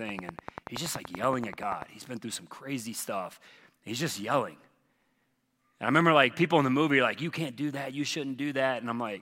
thing, and he's just like yelling at God. He's been through some crazy stuff. He's just yelling. And I remember like people in the movie are like, you can't do that, you shouldn't do that. And I'm like,